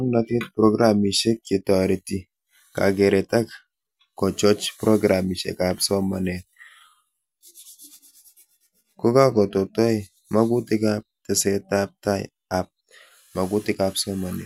Muswonotet-programishek chetoreti kakeret ak kochoch programishekab somanet kokatotoi kamugetab tesetab tai ab magunetab somanet